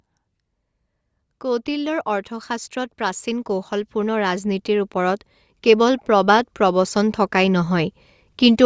কৌটিল্যৰ অৰ্থশাস্ত্ৰত প্ৰাচীন কৌশলপূৰ্ণ ৰাজনীতিৰ ওপৰত কেৱল প্ৰবাদ প্ৰবচন থকাই নহয় কিন্তু